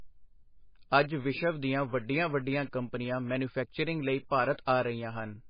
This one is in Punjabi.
ਅੱਜ ਵਿਸ਼ਵ ਦੀਆਂ ਵੱਡੀਆਂ ਵੱਡੀਆਂ ਕੰਪਨੀਆਂ ਮੈਨਿਊਫੈਕਚਰਿੰਗ ਲਈ ਭਾਰਤ ਆ ਰਹੀਆਂ ਹਨ।